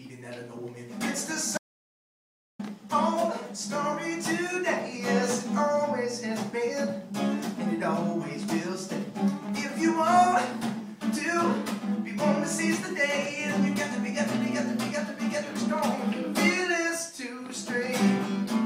beating that other woman. It's the same old story today always has been, and it always will stay.